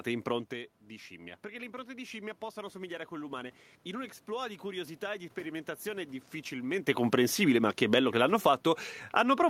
impronte di scimmia. Perché le impronte di scimmia possono somigliare a quelle umane. In un exploit di curiosità e di sperimentazione difficilmente comprensibile, ma che bello che l'hanno fatto, hanno